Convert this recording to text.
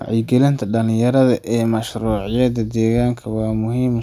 Wacyigelinta dhalinyarada ee mashruucyada deegaanka waa muhiim